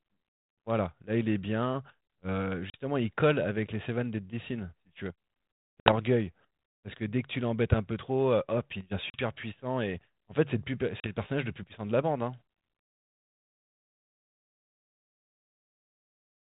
Voilà, là il est bien. Euh, justement, il colle avec les Seven Deadly Dessine, si tu veux. C'est l'orgueil. Parce que dès que tu l'embêtes un peu trop, euh, hop, il devient super puissant. Et en fait, c'est le, plus pu- c'est personnage le plus puissant de la bande. hein.